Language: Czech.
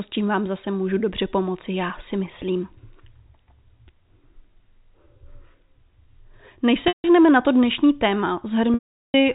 s čím vám zase můžu dobře pomoci, já si myslím. Než se vrhneme na to dnešní téma, zhrneme si,